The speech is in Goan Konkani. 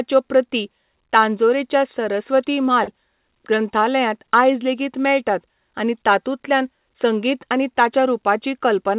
प्रती तांजोरच्या सरस्वती म्हाल ग्रंथालयांत आयज लेगीत मेळटात आनी तातूंतल्यान संगीत आनी ताच्या रुपाची कल्पना